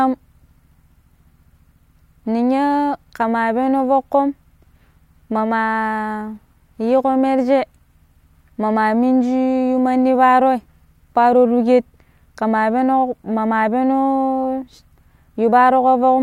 ƙam ninya kema peno foƙƙom ma'ma iyo ko merge ma ma minji yu manɗi paroi paro tuƙet ka ma peno ma ma peno yu paro ka fok